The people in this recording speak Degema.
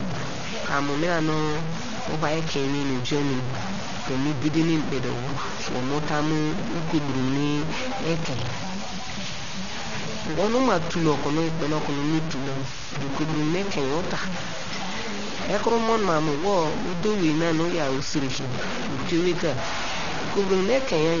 mina nu uvai ekein neni ojọ mina mu bedenen kpe dor wor mu ta mu ukoburogne ekein, wor nu uma tul okunu ikpen okunu mu tul la dor ukoburogne ekein uta, ekuru mon mam mu nor udo owey na nu uyaw osireke ukie owey ka ukoburogne ekeinyo